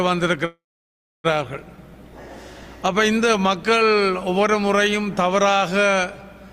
வந்திருக்கிறார்கள் அப்போ இந்த மக்கள் ஒவ்வொரு முறையும் தவறாக